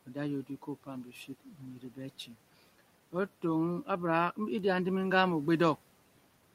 odey ayodikop kwam bishi nyaribeh chiem iddiah mbri ghamo ogbe odok